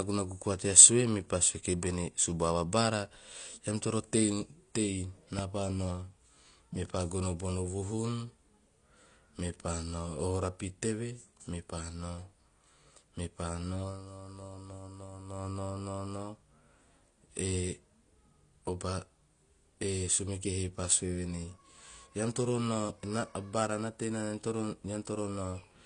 nagunagu koa tea sue mepaa sue ki bene subuava "bara eam toro tei na paa nao." Me paa gono bona o vuhun mepa nao ae o rapi teve na pa nao- me pa nao nao nao nao nao nao nao. E sumuke he pa sue venei "ean toro nao a bara ean toro nao.